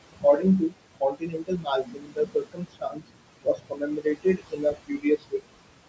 According to "Continental Magazine": "The circumstance was commemorated in a curious way.